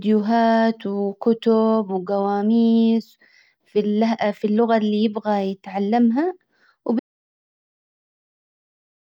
فيديوهات وكتب وجواميس في في اللغة اللي يبغى يتعلمها وبالاول